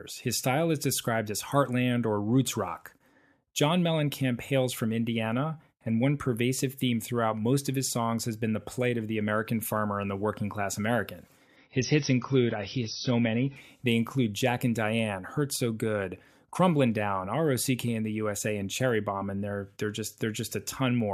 His style is described as heartland or roots rock. John Mellencamp hails from Indiana, and one pervasive theme throughout most of his songs has been the plight of the American farmer and the working class American. His hits include, I hear so many, they include Jack and Diane, Hurt So Good, Crumbling Down, ROCK in the USA, and Cherry Bomb, and they're they're just they're just a ton more.